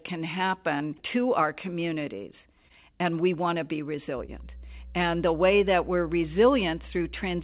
can happen to our communities. And we want to be resilient. And the way that we're resilient through Transition